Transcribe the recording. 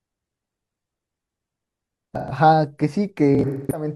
ajá, que sí, que justamente